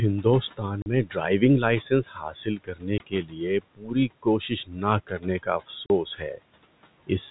ہندوستان میں driving licence حاصل کرنے کے لیے پوری کوشش نہ کرنے کا افسوس ہے۔ اس